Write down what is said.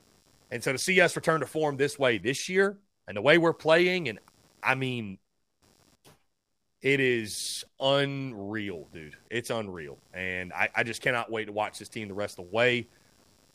And so to see us return to form this way this year and the way we're playing, and I mean, it is unreal, dude. It's unreal. And I, I just cannot wait to watch this team the rest of the way.